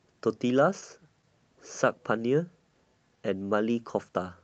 Tortillas Saag Paneer and Maili Kofta